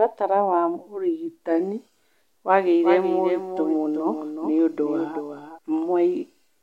Mũtaratara wa ũrigitani wagĩire mũritũ mũno nĩ ũndũ wa mũigana